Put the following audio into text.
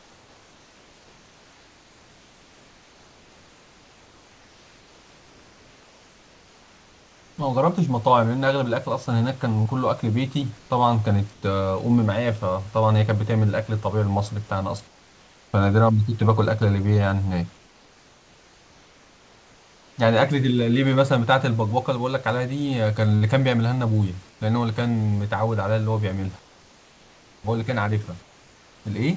ما جربتش مطاعم لان اغلب الاكل اصلا هناك كان كله اكل بيتي طبعا كانت آه، امي معايا فطبعا هي كانت بتعمل الاكل الطبيعي المصري بتاعنا اصلا فنادرا ما كنت باكل اكل ليبي يعني هناك يعني اكله الليبي مثلا بتاعه البكبكه اللي بقول لك عليها دي آه، كان اللي كان بيعملها لنا ابويا لان هو اللي كان متعود عليها اللي هو بيعملها هو اللي كان عارفها الايه